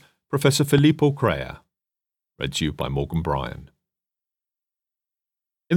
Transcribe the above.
Professor Filippo Crea. Read to you by Morgan Bryan.